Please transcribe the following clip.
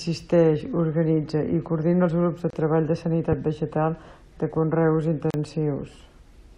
Assisteix, organitza i coordina els grups de treball de sanitat vegetal de conreus intensius.